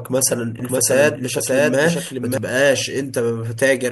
مثلا الفساد بشكل ما ما تبقاش انت تاجر